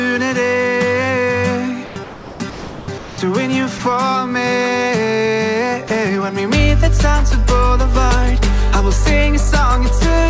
To win you for me When we meet the Sunset Boulevard I will sing a song into